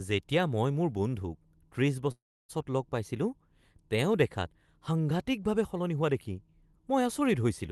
যেতিয়া মই মোৰ বন্ধুক ৩০ পাছত লগ পাইছিলোঁ, তেওঁ দেখাত সাংঘাতিকভাৱে সলনি হোৱা দেখি মই আচৰিত হৈছিলোঁ।